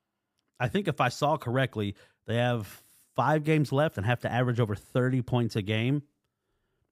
I think if I saw correctly, they have five games left and have to average over 30 points a game.